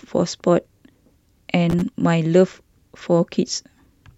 for sports and my love for kids